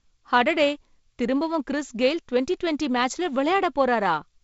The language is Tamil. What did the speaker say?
அடடே! திரும்பவும் கிறிஸ் கெயில் டுவெண்ட்டி டுவெண்ட்டி மேட்ச்ல விளையாட போறாரா